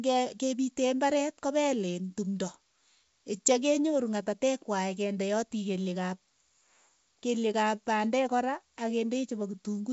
ke kepitee mbareet kopeel iin tumndo, itchekenyoru ng'atateek kwai kendeati kelyeek ap kelyeek ap pandeek kora ak kendei chepo kitunguik